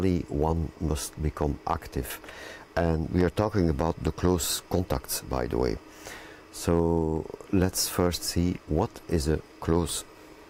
tally 1 must become active and we are talking about the close contacts by the way so let's first see what is a close